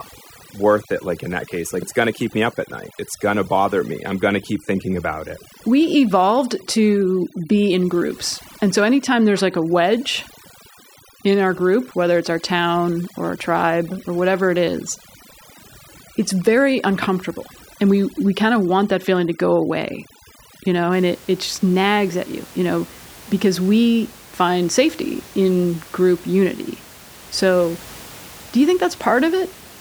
worth it like in that case like it's going to keep me up at night it's going to bother me i'm going to keep thinking about it we evolved to be in groups and so anytime there's like a wedge in our group whether it's our town or our tribe or whatever it is it's very uncomfortable and we we kind of want that feeling to go away you know and it it just nags at you you know because we find safety in group unity so do you think that's part of it